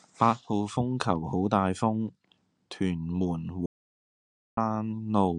八號風球好大風，屯門山路